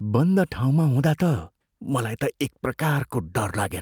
बन्द ठाउँमा हुँदा त मलाई त एकप्रकारको डर लागेर